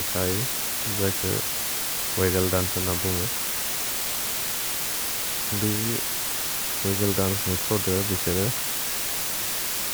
देखै जैक् वेगल् दन्स नबुन्ग। भि वेगल् दन्स नित्रोद बिसेरे